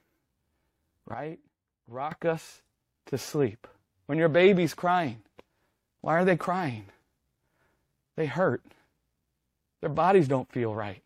Right? Rock us to sleep. When your baby's crying, why are they crying? They hurt. Their bodies don't feel right.